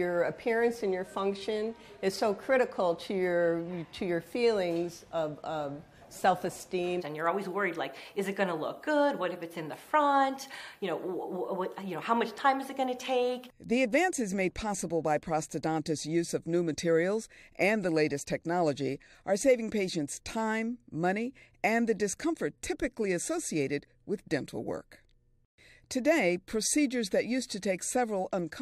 Your appearance and your function is so critical to your to your feelings of. of self-esteem. And you're always worried, like, is it going to look good? What if it's in the front? You know, you know, how much time is it going to take? The advances made possible by prosthodontists' use of new materials and the latest technology are saving patients time, money, and the discomfort typically associated with dental work. Today, procedures that used to take several